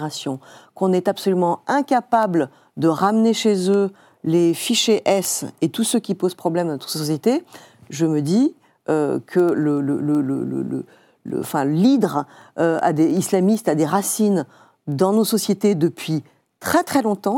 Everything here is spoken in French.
l'immigration, qu'on est absolument incapable de ramener chez eux les fichiers S et tous ceux qui posent problème à notre société, je me dis que le, le, le, l'hydre euh, a des islamistes a des racines dans nos sociétés depuis très très longtemps